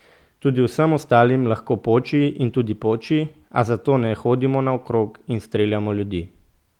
Tudi vsem ostalim lahko poči in tudi poči, a zato ne hodimo naokrog in streljamo ljudi.